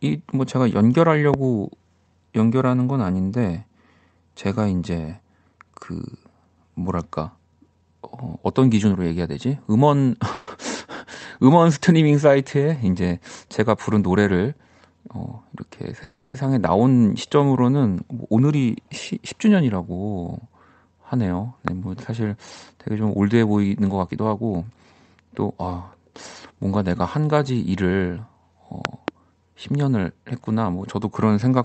이 뭐 제가 연결하려고 연결하는 건 아닌데 제가 이제 그 뭐랄까 어, 어떤 기준으로 얘기해야 되지? 음원 음원 스트리밍 사이트에 이제 제가 부른 노래를 어, 이렇게 세상에 나온 시점으로는 뭐 오늘이 시, 10주년이라고 하네요. 네, 뭐 사실 되게 좀 올드해 보이는 것 같기도 하고 또 아, 뭔가 내가 한 가지 일을 어, 10년을 했구나. 뭐 저도 그런 생각